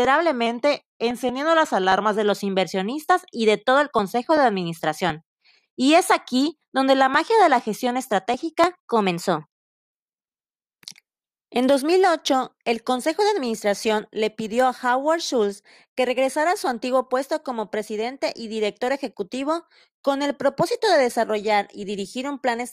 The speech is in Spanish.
considerablemente, encendiendo las alarmas de los inversionistas y de todo el Consejo de Administración. Y es aquí donde la magia de la gestión estratégica comenzó. En 2008, el Consejo de Administración le pidió a Howard Schultz que regresara a su antiguo puesto como presidente y director ejecutivo con el propósito de desarrollar y dirigir un plan